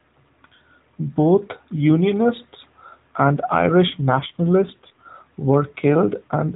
Both unionists and Irish nationalists were killed and